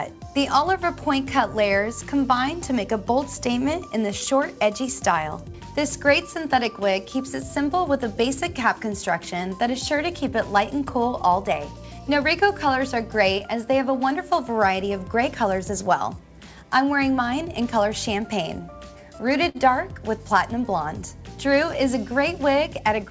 The overall point cut layers combine to make a bold statement in this short, edgy style. This great synthetic wig keeps it simple with a basic cap construction that is sure to keep it light and cool all day. Noriko colors are great as they have a wonderful variety of gray colors as well. I'm wearing mine in color champagne. Rooted dark with platinum blonde. Drew is a great wig at a